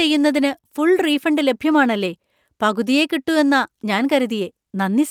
ചെയ്യുന്നതിന് full‍ refund ലഭ്യമാണല്ലേ, പകുതിയേ കിട്ടു എന്നാ ഞാൻ കരുതിയേ. നന്ദി